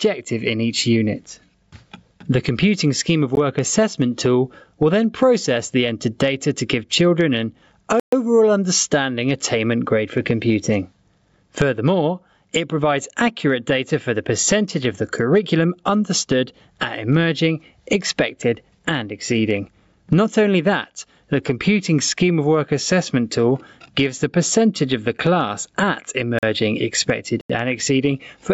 objective in each unit. The Computing Scheme of Work assessment tool will then process the entered data to give children an overall understanding attainment grade for computing. Furthermore, it provides accurate data for the percentage of the curriculum understood at emerging, expected, and exceeding. Not only that, the Computing Scheme of Work assessment tool gives the percentage of the class at emerging, expected, and exceeding for